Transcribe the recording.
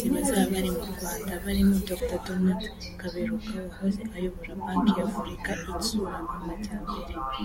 bazaba bari mu Rwanda barimo Dr Donald Kaberuka wahoze ayobora Banki Nyafurika Itsura Amajyambere